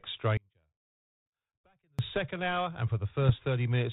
Stranger. second hour, and for the first 30 minutes,